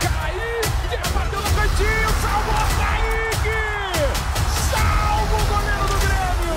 Kaique, bateu no cantinho, salvou Kaique! Salvo o goleiro do Grêmio!